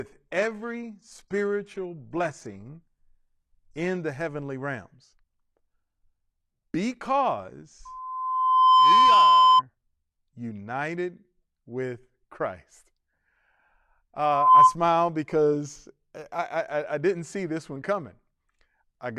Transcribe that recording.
every spiritual blessing in the heavenly realms because we are united with Christ. Uh, I smile because I, I, I didn't see this one coming. I